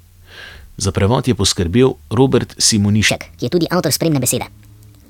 Za prevod je poskrbel Robert Simonišek, ki je tudi avtor spremne besede.